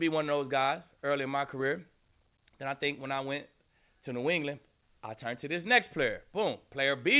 be one of those guys early in my career. Then I think when I went to New England. I turn to this next player. Boom, player B. You